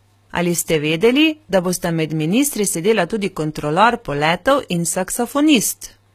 Ali ste vedeli da bosta med ministri sedela tudi kontrolor poletov in saksofonist?